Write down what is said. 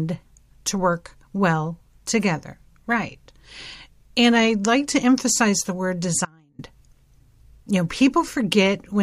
to work well together. Right. And I'd like to emphasize the word designed. You know, people forget when